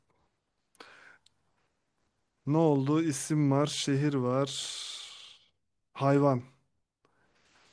Ne oldu? İsim var, şehir var. Hayvan.